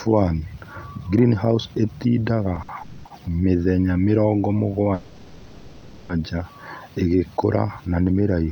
F1; - green house ĩtindaga mĩthenya mĩrongo mũgwanja ĩgĩkũra na nĩ mĩraihu